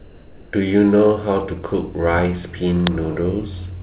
Do YOU know How to Cook Rice Pin Noodles